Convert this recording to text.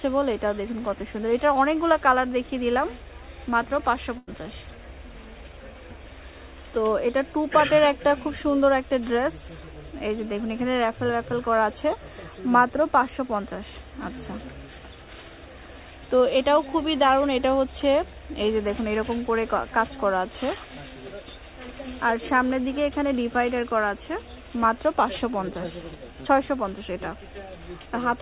possible এটাও দেখুন কত সুন্দর এটা অনেকগুলো কালার দেখিয়ে দিলাম মাত্র পাঁচশো পঞ্চাশ তো এটা টু পার্টের একটা খুব সুন্দর একটা ড্রেস এই যে দেখুন এখানে র্যাফেল র্যাফেল করা আছে মাত্র পাঁচশো পঞ্চাশ আচ্ছা তো এটাও খুবই দারুণ এটা হচ্ছে এই যে দেখুন এরকম করে কাজ করা আছে আর সামনের দিকে এখানে ডিভাইডার করা আছে মাত্র পাঁচশো পঞ্চাশ ছয়শো পঞ্চাশ এটা আর